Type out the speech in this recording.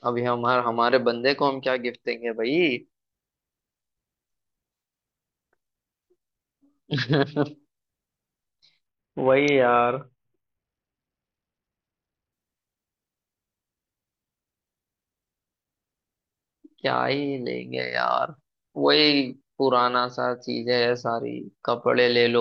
अभी हमारे हमारे बंदे को हम क्या गिफ्ट देंगे भाई वही यार क्या ही लेंगे यार वही पुराना सा चीज है सारी कपड़े ले लो